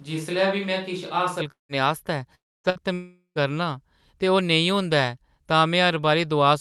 जिसलै बी में किश हासल करने आस्तै सख्त करनां ते ओह् नेईं होंदा ऐ तां में हर बारी दुआस